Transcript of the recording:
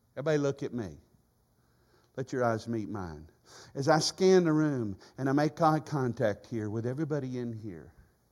Everybody look at me. Let your eyes meet mine. As I scan the room and I make eye contact here with everybody in here,